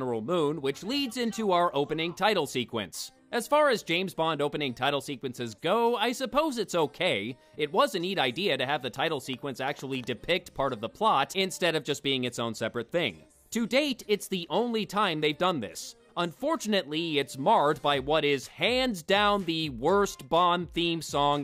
Moon, which leads into our opening title sequence. As far as James Bond opening title sequences go, I suppose it's okay. It was a neat idea to have the title sequence actually depict part of the plot instead of just being its own separate thing. To date, it's the only time they've done this. Unfortunately, it's marred by what is hands down the worst Bond theme song